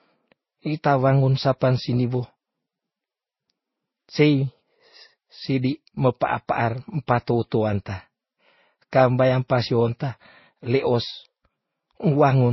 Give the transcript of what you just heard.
ita wangun sapan sini wo, sei sidi me pa a pa ar empatou tuanta kambayang pasi wonta le os uwangun